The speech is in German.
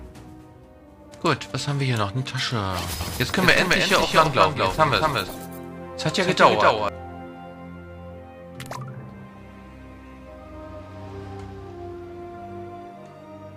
Gut, was haben wir hier noch? Eine Tasche. Jetzt können wir endlich hier auch langlaufen. Jetzt haben wir es. Es hat ja gedauert.